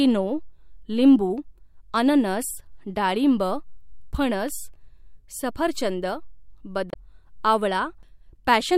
किनो, लिंबू, अननस, डाळिंब, फणस, सफरचंद, बदाम, आवळा, पॅशन